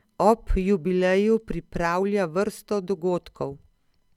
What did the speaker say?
Ob jubileju pripravlja vrsto dogodkov.